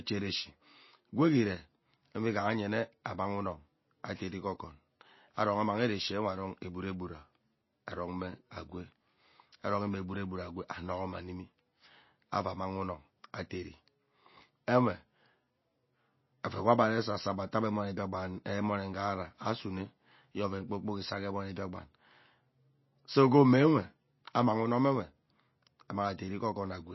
eche ereshi gweg ha ire uwe ighayaane amang umom adari gee oghoon arohi amang ereshi iwe arong agbuva agbura agbura agwee amonghome animi avaa amang unum adari nwe oven wee abe ave esasa abe etaa ebe emone biakpann emone nghara asune nyene oven kpoo kpok isa ghee omewe amanghi unom nwe amang aderi ghee oghoon agwee